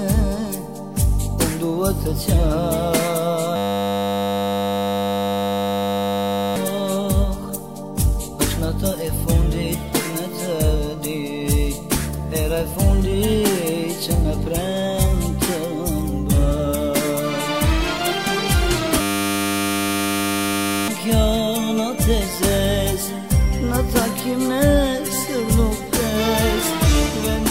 اندوات